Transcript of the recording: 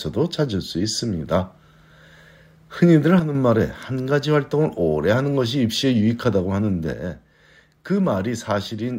찾을 수 있습니다. 흔히들 하는 말에 한 가지 활동을 오래 하는 것이 입시에 유익하다고 하는데 그 말이 사실인